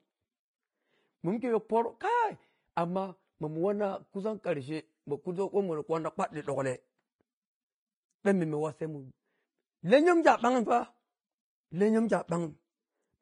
ma mike yo porou, kai amma mamu wannna kusan karshe ɓho kusa wh mura kwaɗɗi dugle ɗan memme wassemun lenya who mike a ɓang lenya